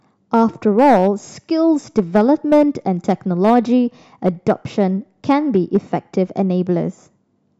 after all skills development and technology adoption can be effective enablers